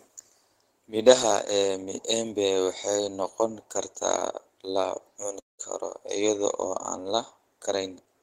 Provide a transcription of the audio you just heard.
Midhaha ee miembe waxay noqon kartaa la cuni karo iyadoo aan la karayn.